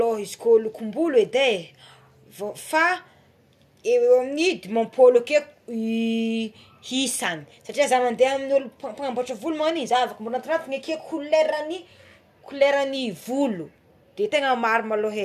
izy ko lokombolo é dé vo fa eo eo amigny dimapolo akeo isagny satria za mandeha ny olo mpanamboatra volo oagny igny za avy mbola trenty ekeko ny koleragny kolera ny volo de tegna maro maloha